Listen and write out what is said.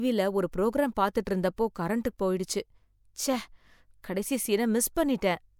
டிவில ஒரு ப்ரோக்ராம் பாத்துட்டு இருந்தப்போ கரண்ட் போயிடுச்சு, ச்சே, கடைசி சீன் மிஸ் பண்ணிட்டேன்